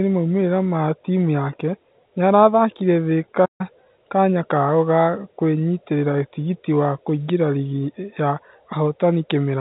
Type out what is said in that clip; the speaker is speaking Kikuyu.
na maumerera ma timũ yake , nĩarathakĩre thĩ kanya kao ga kwĩnyitera tigiti wa kũingĩra rigi ya ahotani kĩmera